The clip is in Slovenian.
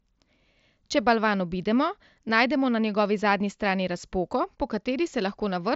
Če balvan obidemo, najdemo na njegovi zadnji strani razpoko, po kateri se lahko na